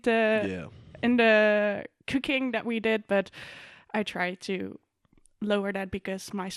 the yeah. in the cooking that we did, but I try to lower that because my